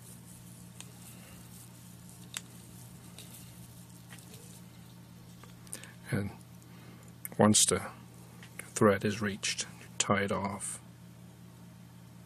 and once the thread is reached tie it off